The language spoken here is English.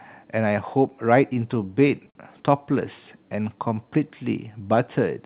and I hope right into bed topless and completely buttered